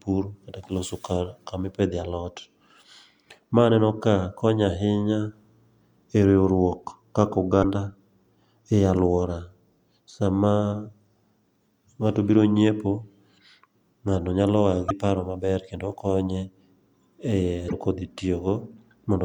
pur kata kiloso kama ipidhe alot, ma aneno ka konyo ahinya e riwruok kaka oganda e alwora. Sama ng'ato biro nyiepo, ng'ato nyalo a paro maber kendo konye e kodhi tiyogo mondo